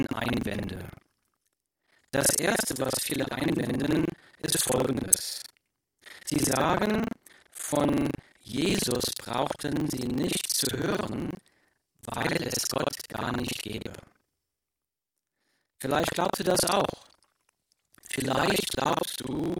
Einwände. Das erste, was viele einwenden, ist folgendes. Sie sagen, von Jesus brauchten sie nichts zu hören, weil es Gott gar nicht gäbe. Vielleicht glaubst du das auch. Vielleicht glaubst du,